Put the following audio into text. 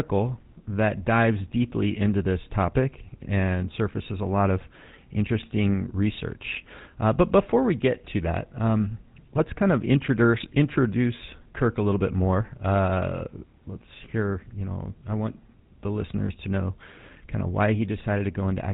article that dives deeply into this topic and surfaces a lot of interesting research. Uh, but before we get to that, um, let's kind of introduce introduce Kirk a little bit more. Uh, let's hear. You know, I want the listeners to know kind of why he decided to go into